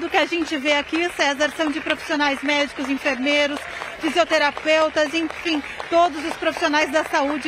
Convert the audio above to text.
que a gente vê aqui, César, são de profissionais médicos, enfermeiros, fisioterapeutas, enfim, todos os profissionais da saúde